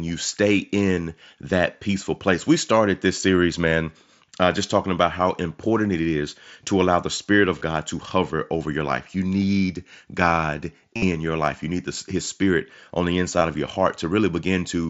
you stay in that peaceful place. We started this series, man. Uh, just talking about how important it is to allow the Spirit of God to hover over your life. You need God in your life. You need the, His Spirit on the inside of your heart to really begin to